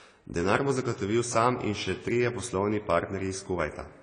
Denar bo zagotovil sam in še trije poslovni partnerji iz Kuvajta.